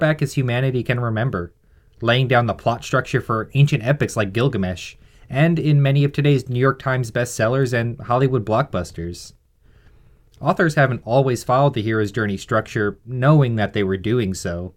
back as humanity can remember, laying down the plot structure for ancient epics like Gilgamesh, and in many of today's New York Times bestsellers and Hollywood blockbusters. Authors haven't always followed the hero's journey structure knowing that they were doing so,